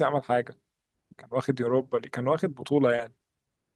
عمل حاجة كان واخد يوروبا ليج- كان واخد بطولة يعني